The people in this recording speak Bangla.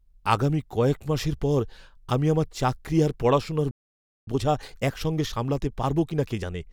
আগামী কয়েক মাসের পর আমি আমার চাকরি আর পড়াশোনার বোঝা একসঙ্গে সামলাতে পারবো কিনা কে জানে!